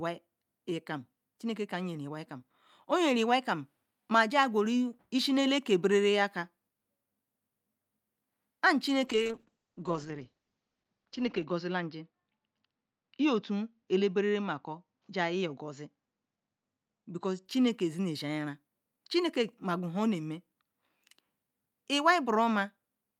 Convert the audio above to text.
iwai oyiurin iwai kam guru ishinu aleteibira akea an chineke goziri jan iyo tune yake bern" lailya gozia because chineke zinnej shin-aryanvon chineke ma hou namel iwai boro oma